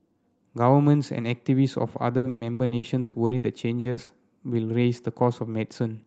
governments and activists of other member nations worry the changes will raise the costs of medicine